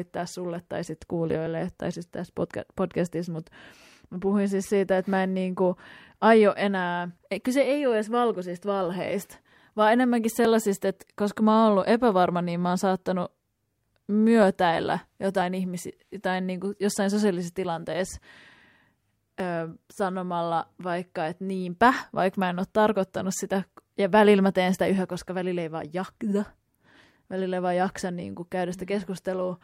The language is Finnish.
selittää sulle tai sitten kuulijoille, tai sitten tässä podcastissa, mutta Mä puhuin siis siitä, että mä en kuin niinku aio enää, kyse ei ole edes valkoisista valheista, vaan enemmänkin sellaisista, että koska mä oon ollut epävarma, niin mä oon saattanut myötäillä jotain ihmisiä, jotain kuin niinku jossain sosiaalisessa tilanteessa ö, sanomalla vaikka, että niinpä, vaikka mä en ole tarkoittanut sitä, ja välillä mä teen sitä yhä, koska välillä ei vaan jaksa, välillä ei vaan jaksa niin kuin käydä sitä mm. keskustelua,